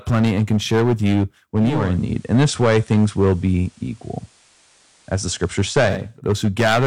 plenty and can share with you when you are in need. In this way, things will be equal. As the scriptures say, those who gather